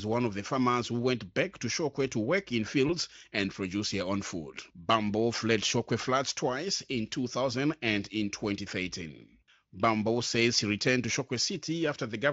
one of the farmers who went back to Chokwe to work in fields and produce their own food. Bambo fled Chokwe floods twice in 2000 and in 2013. Bambo says he returned to Chokwe City after the